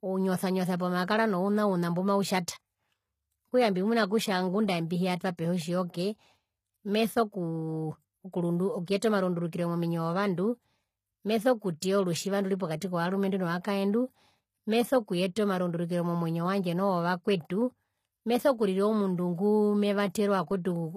ounyosa nyosa pomakara nouna una mbumautjata, okutja mbimuna kutja ngunda ambi hiyatwapehi otjiyoke meso kuu okuyeta omarundurukiro mominyo vyo vandu meso kuteya orutjiva turi pokati kovarumendu novakaendu meso kuyeta omarundurukiro momwinyo wandje nowovakwetu meso kurira omundu ngumevatere ovakwetu